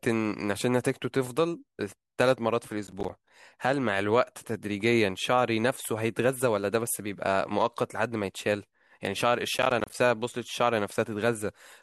ان إن عشان نتيجته تفضل ثلاث مرات في الاسبوع هل مع الوقت تدريجيا شعري نفسه هيتغذى ولا ده بس بيبقى مؤقت لحد ما يتشال يعني شعر الشعره نفسها بوصلة الشعر نفسها تتغذى